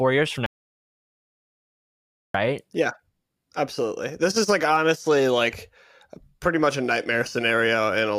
four years from right? Yeah, absolutely. This is like honestly like pretty much a nightmare scenario in a